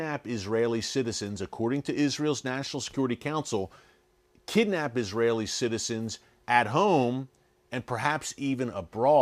Israeli citizens, according to Israel's National Security Council, kidnap Israeli citizens at home and perhaps even abroad